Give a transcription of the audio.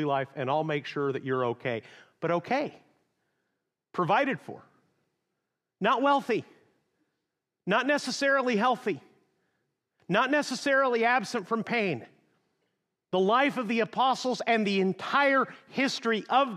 life, and I'll make sure that you're okay. But okay, provided for, not wealthy, not necessarily healthy, not necessarily absent from pain. The life of the apostles and the entire history of